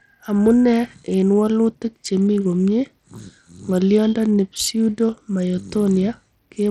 Amune en wolutik chemi komie, ng'olyondi pseudo myotonia